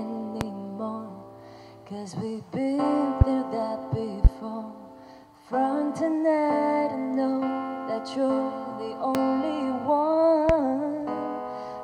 anymore, cause we've been through that before. From tonight, I know that you're.